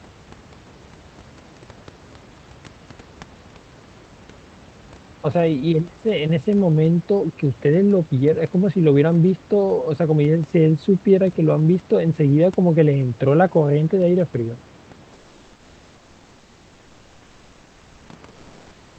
O sea, y en ese, en ese momento que ustedes lo vieran, es como si lo hubieran visto, o sea, como él- si él supiera que lo han visto, enseguida como que les entró la corriente de aire frío.